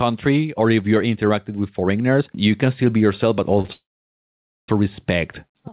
country or if you're interacting with foreigners, you can still be yourself, but also respect